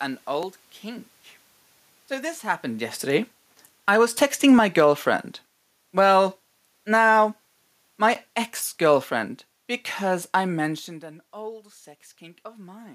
an old kink. So this happened yesterday. I was texting my girlfriend. Well, now, my ex girlfriend, because I mentioned an old sex kink of mine.